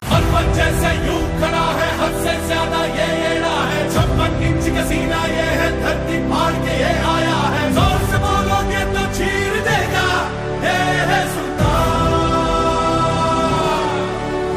दुश्मन जैसे यू खड़ा है हद से ज्यादा ये